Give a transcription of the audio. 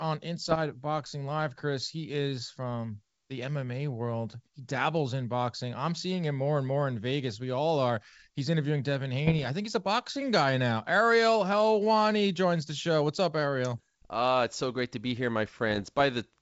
on Inside Boxing Live, Chris. He is from the MMA world. He dabbles in boxing. I'm seeing him more and more in Vegas. We all are. He's interviewing Devin Haney. I think he's a boxing guy now. Ariel Helwani joins the show. What's up, Ariel? Ah, uh, it's so great to be here, my friends. By the